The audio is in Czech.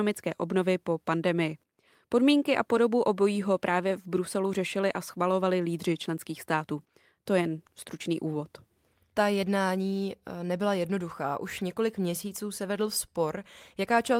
ekonomické obnovy po pandemii. Podmínky a podobu obojího právě v Bruselu řešili a schvalovali lídři členských států. To jen stručný úvod ta jednání eh, nebyla jednoduchá. Už několik měsíců se vedl spor, jaká část